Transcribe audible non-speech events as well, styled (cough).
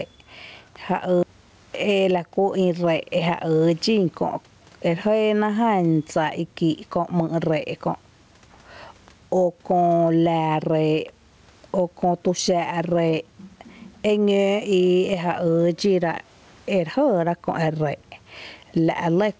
ela kú ï ree’ ja ýy dxín kö’ ere jɇɇ ná jan dsa i kii’ koo ‘myy’ ree’ kö’ o köö laa ree’ o köö tuxaa’ ree’ eñǿǿ ii (noise) e ja ýy dxíra ere jɇɇ köö e ree’ la’ lɇ,